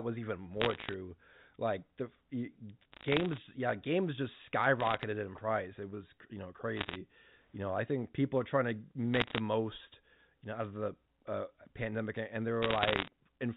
was even more true. Like the games, yeah, games just skyrocketed in price. It was you know crazy. You know, I think people are trying to make the most you know out of the uh, pandemic, and they were like